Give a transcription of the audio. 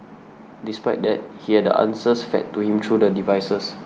despite that he had the answers fed to him through the devices